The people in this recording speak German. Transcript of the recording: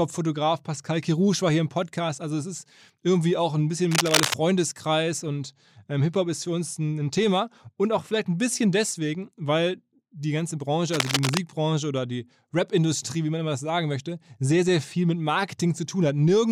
Hip-Hop-Fotograf Pascal Kirouche war hier im Podcast. Also es ist irgendwie auch ein bisschen mittlerweile Freundeskreis und ähm, Hip-Hop ist für uns ein, ein, Thema. Und auch vielleicht ein bisschen deswegen, weil die ganze Branche, also die Musikbranche oder die Rap-Industrie, wie man immer das sagen möchte, sehr, sehr viel mit Marketing zu tun hat. Nirgendwo